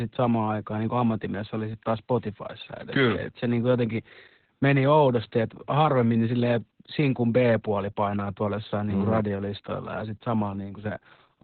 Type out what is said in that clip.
sitten samaan aikaan niinku ammattimies oli sitten taas Spotifyssa. Et, Kyllä. Et se niinku jotenkin meni oudosti, että harvemmin niin silleen sinkun B-puoli painaa tuolla jossain niinku mm. radiolistoilla ja sitten samalla niinku se